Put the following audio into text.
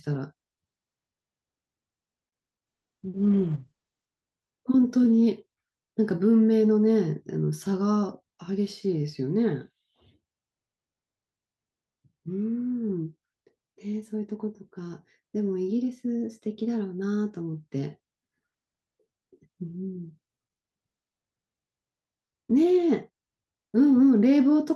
たら。うん。本当に、なんか文明のね、あの差が激しいですよね。うん。ね、そういうとことか。でもイギリス素敵だろうなと思って。うん。ねえ。うんうん。冷房と